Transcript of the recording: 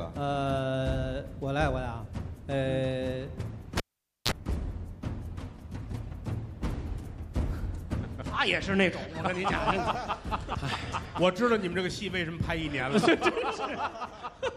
了。呃，我来我啊，呃。他也是那种，我跟你讲，我知道你们这个戏为什么拍一年了，